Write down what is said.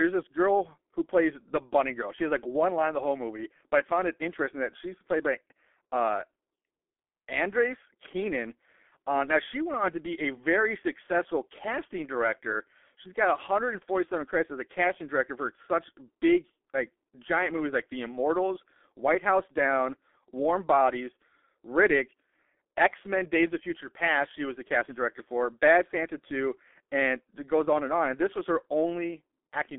there's this girl who plays the bunny girl. She has like one line the whole movie, but I found it interesting that she's played by uh, Andres Keenan. Uh, now she went on to be a very successful casting director. She's got 147 credits as a casting director for such big, like giant movies like The Immortals, White House Down, Warm Bodies, Riddick, X Men: Days of Future Past. She was the casting director for Bad Santa 2, and it goes on and on. And this was her only acting